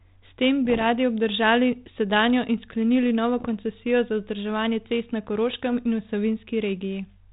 S tem bi radi obdržali sedanjo in sklenili novo koncesijo za vzdrževanje cest na Koroškem in v Savinjski regiji.